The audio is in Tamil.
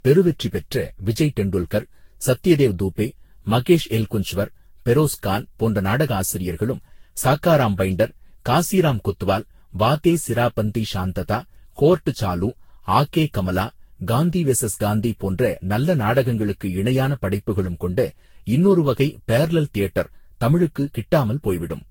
பெருவெற்றி பெற்ற விஜய் டெண்டுல்கர், சத்யதேவ் துபே, மகேஷ் எல்குஞ்ச்வர், பெரோஸ் கான், போன்ற நாடக ஆசிரியர்களும், சகாராம் பைண்டர் காசிராம் கொத்வால் வாதே சிராபந்தி ஷாந்ததா, கோர்ட் சாலு, ஆகே கமலா, காந்தி வெசஸ் காந்தி போன்ற நல்ல நாடகங்களுக்கு இணையான படைப்புகளும் கொண்ட இன்னொரு வகை பேர்லல் தியேட்டர் தமிழுக்கு கிட்டாமல் போய்விடும்.